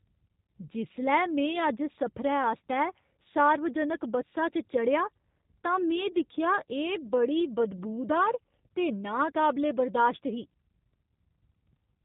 जिसलै में अज्ज सफरै आस्तै सार्वजनक बस्सा च चढ़ेआ तां में दिक्खेआ एह् बड़ी बदबूदार ते नाकबले बर्दाश्त ही।